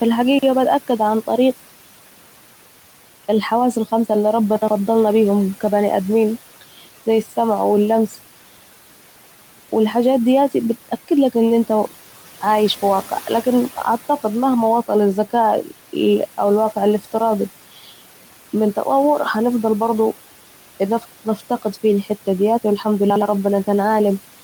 الحقيقة بتأكد عن طريق الحواس الخمس الي ربنا فضلنا بيهم كا بني ادمين ، زي السمع و اللمس والحجات دياتي بتأكد لك انك عايش في واقع ، واعتقد مهما وصل الذكاء ، او الواقع الافتراضي من تطور هنفضل بردوا نفقد فيه الحته دياتي، و الحمدلله ربنا كان عالم